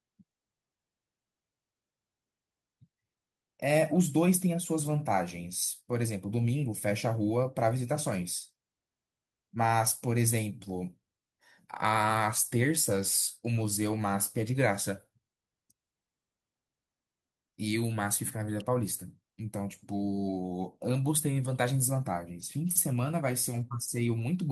é os dois têm as suas vantagens. Por exemplo, domingo fecha a rua para visitações, mas por exemplo, às terças o Museu MASP é de graça e o MASP fica na Avenida Paulista. Então, tipo, ambos têm vantagens e desvantagens. Fim de semana vai ser um passeio muito